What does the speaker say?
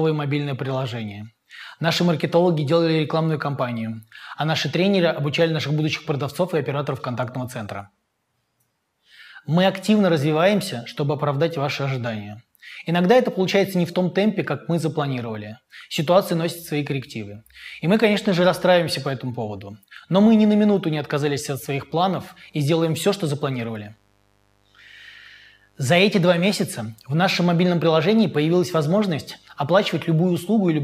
новые мобильные приложения – Наши маркетологи делали рекламную кампанию, а наши тренеры обучали наших будущих продавцов и операторов контактного центра. Мы активно развиваемся, чтобы оправдать ваши ожидания. Иногда это получается не в том темпе, как мы запланировали. Ситуация носит свои коррективы. И мы, конечно же, расстраиваемся по этому поводу. Но мы ни на минуту не отказались от своих планов и сделаем все, что запланировали. За эти два месяца в нашем мобильном приложении появилась возможность оплачивать любую услугу и